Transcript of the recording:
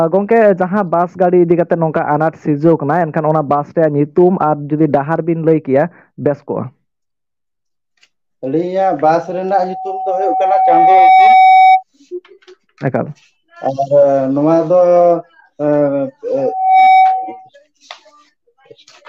गंके जहां बस गाड़ी इदीते नौका अनाट सिजोक ना एनखान ओना बस रे नितुम आर जदि डहार बिन लई किया बेस को लिया बस रेना नितुम दो तो होयकना चांदो अपील एकाल और नोमा दो